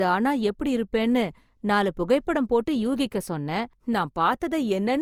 ஆனா எப்படி இருப்பேன்னு நாலு புகைப்படம் போட்டு யூகிக்கச் சொன்னேன். நான் பாத்ததை என்னன்னு